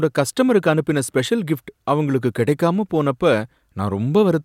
கஸ்டமருக்கு அனுப்பின special gift அவங்களுக்கு கிடைக்காம போனப்ப நான் ரொம்ப